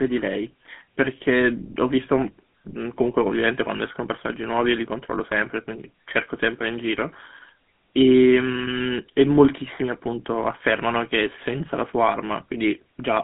di lei, perché ho visto, mh, comunque ovviamente quando escono personaggi nuovi io li controllo sempre, quindi cerco sempre in giro, e, mm, e moltissimi appunto affermano che senza la sua arma, quindi già